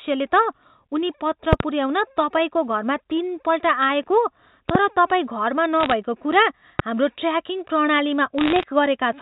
सदस्यले त उनी पत्र पुऱ्याउन तपाईँको घरमा तिनपल्ट आएको तर तपाईँ घरमा नभएको कुरा हाम्रो ट्र्याकिङ प्रणालीमा उल्लेख गरेका